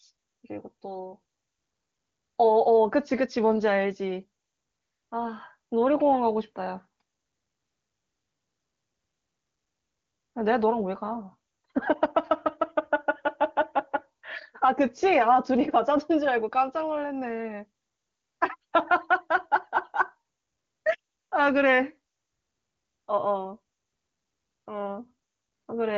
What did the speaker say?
그리고 또, 어, 어, 그치, 그치, 뭔지 알지. 아, 놀이공원 가고 싶다, 야. 야, 내가 너랑 왜 가? 아, 그치? 아, 둘이 가자는 줄 알고 깜짝 놀랐네. 아, 그래. 어, 어, 어. 아, 그래,